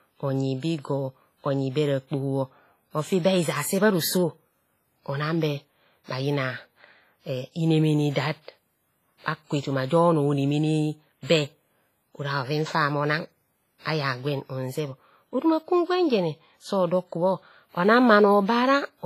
oyibe igor onyi be rakpoho ofi be izase bha- roso ona be bhayina inemene dat bhaku etoma jo no onemenebe ora bhoven fabhona aya gwen unzebho orumakum gwenjene so do kubho ona bhano bara